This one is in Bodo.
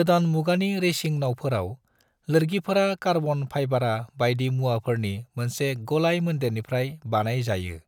गोदान मुगानि रेसिं नावफोराव, लोरगिफोरा कार्बन फाइबारा बायदि मुवाफोरनि मोनसे गलाय-मोनदेरनिफ्राय बानाय जायो